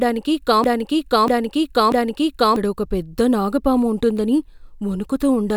తీయడానికి అక్కడ ఒక పెద్ద నాగు పాము ఉంటుందని వణుకుతూ ఉండాను.